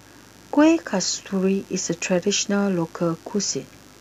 Kueh Kasturi is a traditional local cuisine